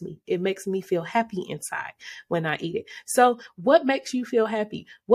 me. It makes me feel happy inside when I eat it. So, what makes you feel happy?